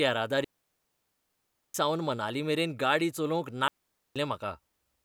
येरादारीक दिल्लीसावन मनालीमेरेन गाडी चलोवंक म्हाका,